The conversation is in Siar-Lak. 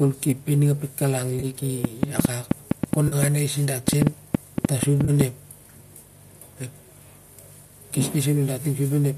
Kon kep ining a pitkalang lik i akak ron ngan ais dat sen tasup lon ep wanwan